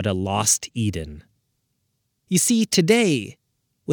a lost Eden. You see, today, with